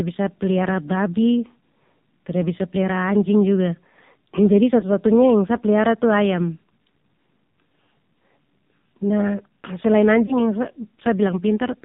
bisa plihara babi tida bisa plihara anjing juga jadi satu satunya yang sa plihara tu ayam. Nah, selain anjing yang sa-sa bilang pintar tu